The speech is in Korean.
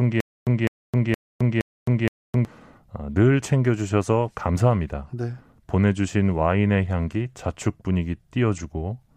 장충기에게 어, 늘 챙겨주셔서 감사합니다. 네. 보내주신 와인의 향기 자축 분위기 띄워주고